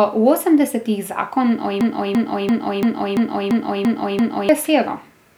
v osemdesetih zakon o veselo.